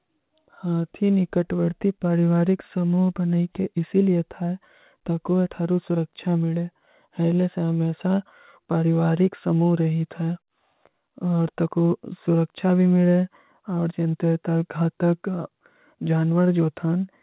ହାଥୀ ନିକଟଵର୍ଟୀ ପାରିଵାରିକ ସମୋ ବନାଈ କେ ଇସଲିଏ ଥାଈ ତକୋ ଥାରୂ ସୁରକ୍ଷା ମିଡେ। ହେଲେ ସେ ହମେସା ପାରିଵାରିକ ସମୋ ରହୀ ଥାଈ ଔର ତକୋ ସୁରକ୍ଷା ଭୀ ମିଡେ ଔର ଜୈଂତେ ଥାର ଘାତକ ଜାନଵର ଜୋ ଥାନ